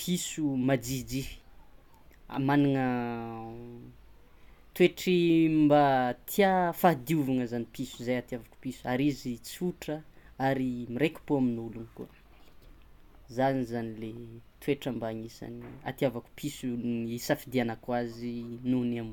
piso majiajia magnana toetry mba tià fahadiovagna zany piso zay itiavako piso ary izy tsotra ary miraiki-po amin'ologno zany zany le toetra mba hatiavako piso isafidianako azy noho ny